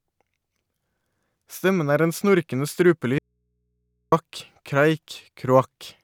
Stemmen er en snorkende strupelyd, kroak- kraik- kroak.